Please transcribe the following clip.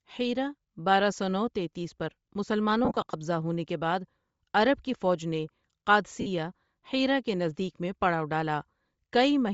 حیرہ بارہ نو سو تینتیس پر مسلمانوں کا قبضہ ہونے کے بعد، عرب کی فوج نے قادسیہ حیرہ کے نزدیک میں پڑاؤ ڈالا کئی